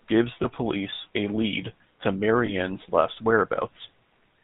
gives the police a lead to Marianne's last whereabouts.